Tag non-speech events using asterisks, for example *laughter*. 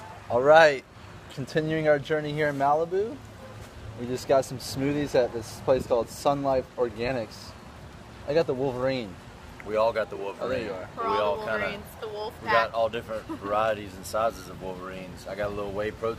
All right, continuing our journey here in Malibu. We just got some smoothies at this place called Sun Life Organics. I got the Wolverine. We all got the Wolverine. Oh, there you are. we all, kind of. We got all different *laughs* varieties and sizes of Wolverines. I got a little whey protein